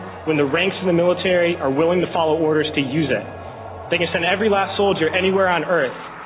when the ranks in the military are willing to follow orders to use it. They can send every last soldier anywhere on Earth,